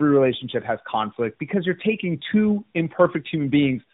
relationship has conflict because you're taking two imperfect human beings